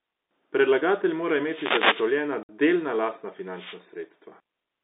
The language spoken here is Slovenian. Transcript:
Predlagatelj mora imeti zagotovljena delna lastna finančna sredstva.